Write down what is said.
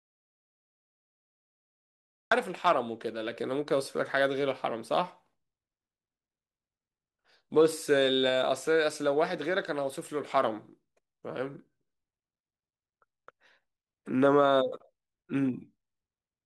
عارف الحرم وكده لكن انا ممكن اوصف لك حاجات غير الحرم صح بص ال- اصل اصل لو واحد غيرك انا هوصف له الحرم فاهم انما مم.